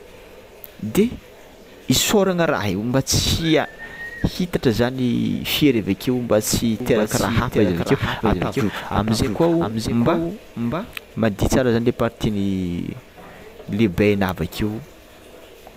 de isôrana raha io mba tsy hitatra zany fery avekeo mba tsy hiteraka raha hafa izy avekeo atao amizay koa mba madio tsara zany le partin'ny le baina avakeo